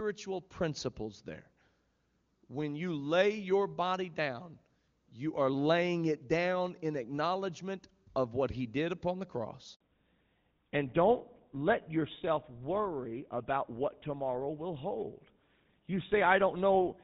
principles there. When you lay your body down, you are laying it down in acknowledgement of what He did upon the cross. And don't let yourself worry about what tomorrow will hold. You say, I don't know